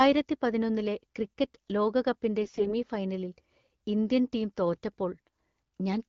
രണ്ടായിരത്തി പതിനൊന്നിലെ ക്രിക്കറ്റ് ലോകകപ്പിന്‍റെ സെമി ഫൈനലിൽ ഇന്ത്യൻ ടീം തോറ്റപ്പോൾ ഞാൻ